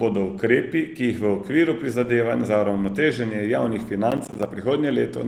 bodo ukrepi, ki jih v okviru prizadevanj za uravnoteženje javnih financ za prihodnje leto